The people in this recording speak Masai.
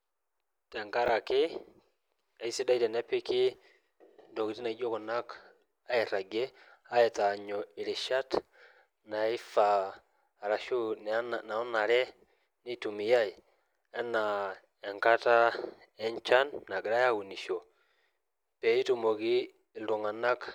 tenkaraki eisidai tenepiki ntokitin naijo kuna airagie aitaanyu irishat, naifaa arashu naanare nitumiae anaa enkata enchan nagirae aaunisho, pee etumoki iltunganak